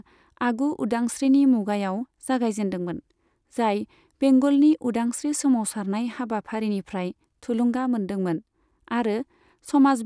आगु उदांस्रिनि मुगायाव जागायजेन्दोंमोन, जाय बेंगलनि उदांस्रि सोमावसारनाय हाबाफारिनिफ्राय थुलुंगा मोनदोंमोन आरो समाजबादनि